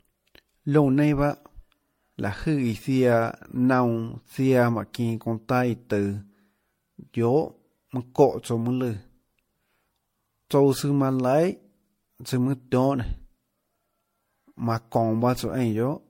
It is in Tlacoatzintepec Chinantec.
liónã neinâ bahâ láhå jøè iã ziaã naunã ziaã jmánhå çinå çounã taâ iã tøå guiohà mønâ çóhã tsouã mønâ lùã tsouã tsøã manã laihà tsøã mønâ tiohâ nénå manã çounå bahâ tsouã eínã guiohà